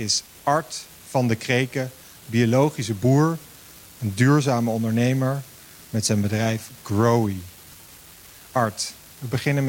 is Art van de Kreken, biologische boer, een duurzame ondernemer met zijn bedrijf Growy. Art, we beginnen